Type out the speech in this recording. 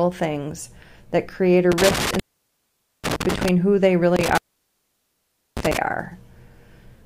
things that create a between who they really are.